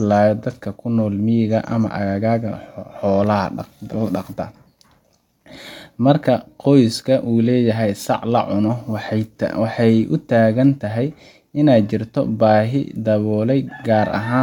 hadlayo dadka ku nool miyiga ama aagga xoolaha dhaqda. Marka qoyska uu leeyahay sac la cuno, waxay u taagan tahay in ay jirto baahi la daboolay, gaar ahaan